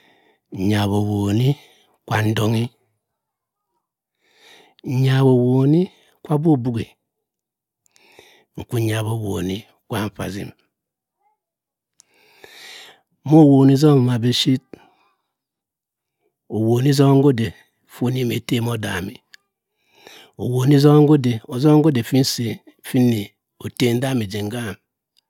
nyawa owoni kwa ndongi nyawa owoni kwa abubuhi. nkwu nyawa owom kwa mpaazim moh owoni zom nvuma biphir owoni zom go de for onim etem odami, owoni zom go de, ozom go de fi nsi fi ini otem damigi ngam.